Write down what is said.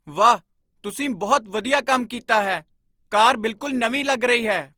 ਵਾਹ! ਤੁਸੀਂ ਬਹੁਤ ਵਧੀਆ ਕੰਮ ਕੀਤਾ ਹੈ। ਕਾਰ ਬਿਲਕੁਲ ਨਵੀਂ ਲੱਗ ਰਹੀ ਹੈ!